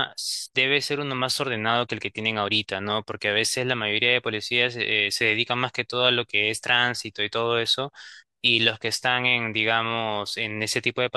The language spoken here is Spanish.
s- debe ser uno más ordenado que el que tienen ahorita, ¿no? Porque a veces la mayoría de policías eh, se dedican más que todo a lo que es tránsito y todo eso, y los que están en, digamos, en ese tipo de